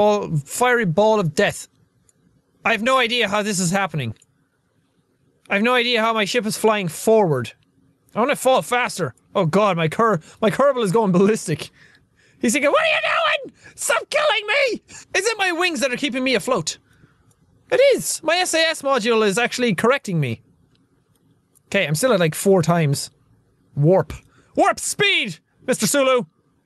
fall, fiery ball of death. I have no idea how this is happening. I have no idea how my ship is flying forward. I want to fall faster. Oh god, my cur- my Kerbal is going ballistic. He's thinking, what are you doing? Stop killing me! Is it my wings that are keeping me afloat? It is! My SAS module is actually correcting me. Okay, I'm still at like four times. Warp. Warp speed! Mr. Sulu!